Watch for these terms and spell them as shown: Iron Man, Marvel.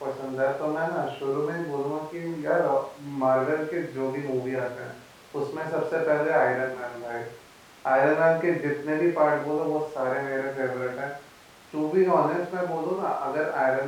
पसंद है तो मैं ना शुरू में ही बोलूंगा कि यार मार्वल के जो भी मूवी आते हैं उसमें सबसे पहले आयरन मैन भाई आयरन मैन के जितने भी पार्ट बोलो वो सारे मेरे फेवरेट हैं टू बी ऑनेस्ट मैं बोलूँ ना अगर आयरन